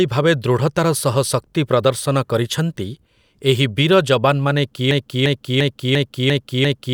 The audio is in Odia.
ଭାବେ ଦୃଢ଼ତାର ସହ ଶକ୍ତି ପ୍ରଦର୍ଶନ କରିଛନ୍ତି, ଏହି ବୀର ଯବାନମାନେ କିଏ